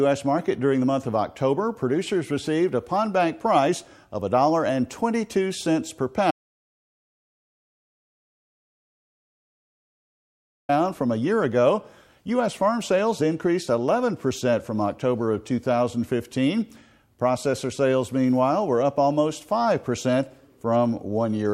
U.S. market during the month of October. Producers received a pond bank price of $1.22 per pound pound from a year ago. U.S. farm sales increased 11% from October of 2015. Processor sales, meanwhile, were up almost 5% from one year